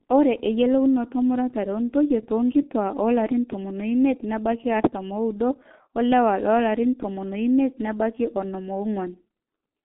ore eyiolounoto emuratare oontoyie toonkituaak oolarin tomon oimiet nebaiki artam ooudo o lewa loolarin tomon oimiet nebaiki onom oong'wan